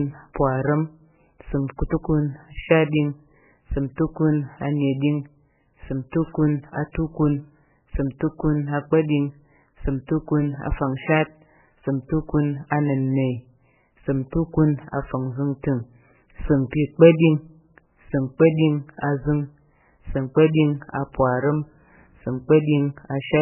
parəm, ìsəm atukun ashatɗing, ììsəm tukun aneɗing, ìsəm atukun a tukun, ìsəm tukun akpa̱ɗing, ìsəm tukun afangshat, ìsəm tukun ana̱nne, ìsəm tukuna afangzəngtəng, ìsəm pa̱ kpa̱ɗing, ìsəm kpa̱ɗing azəng, ìsəm kpa̱ɗing aparəm, ìsəm kpa̱ɗing